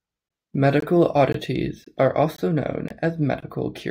Medical oddities are also known as "medical